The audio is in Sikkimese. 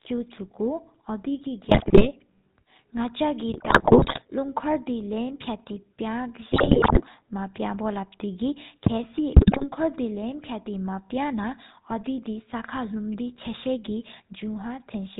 ཨོ་དེ་གི་གབ་ལེ་ནགཆ་གི་ཏ་གུ། ལུན་སྐོར་དེ་ལམ་ཕ་སྞོན་ས་ཡང་མ་ཕང་བོ། ལབ་ཏེ་གྱི་ལུན་སྐོར་དེ་ལམ་ཕ་སྞོན་མ་ཕང་ན། ཨོ་དེ་དེ་ས་ཁ་ལུམ་ཙེ་ཆག་ས་གི། ཟུ་ཧང་ཐེན་ས་ཨིནས།